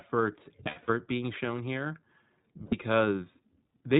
effort being shown here because they